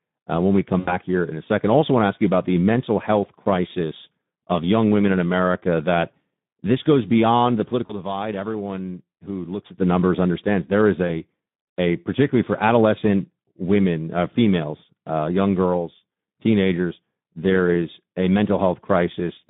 uh, when we come here in a second. Also, want to ask you about the mental health crisis of young women in America that this goes beyond the political divide. Everyone who looks at the numbers understands there is a a particularly for adolescent women, uh, females, uh, young girls, teenagers, there is a mental health crisis